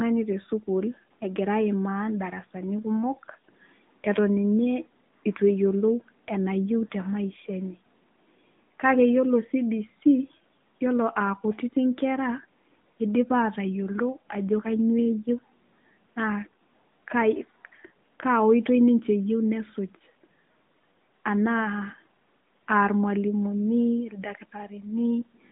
oltung'ani tesukuul egira aimaa darasani kumok, eton inye itu eyiolou enayieu temaisha enye. Kake yiolo CBC, yiolo akutiti nkera, idipa atayiolo ajo kanyioo eyieu, na kaa oitoi ninche eyieu nesuj anaa ah irmalimuni, ildakitarini,